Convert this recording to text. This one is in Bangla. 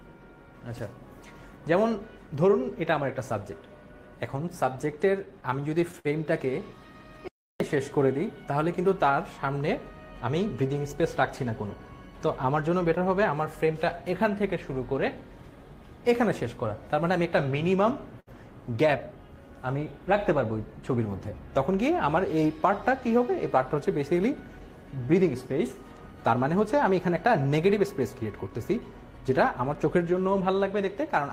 আচ্ছা যেমন ধরুন এটা আমার একটা সাবজেক্ট এখন সাবজেক্টের আমি যদি ফ্রেমটাকে শেষ করে দিই তাহলে কিন্তু তার সামনে আমি ব্রিদিং স্পেস রাখছি না কোনো তো আমার জন্য বেটার হবে আমার ফ্রেমটা এখান থেকে শুরু করে এখানে শেষ করা তার মানে আমি একটা মিনিমাম গ্যাপ আমি রাখতে পারবো ছবির মধ্যে তখন গিয়ে আমার এই পার্টটা কী হবে এই পার্টটা হচ্ছে বেসিক্যালি ব্রিদিং স্পেস তার মানে হচ্ছে আমি এখানে একটা নেগেটিভ স্পেস ক্রিয়েট করতেছি যেটা আমার চোখের জন্যও ভালো লাগবে দেখতে কারণ